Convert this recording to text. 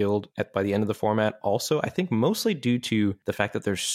guild at by the end of the format. Also, I think mostly due to the fact that there's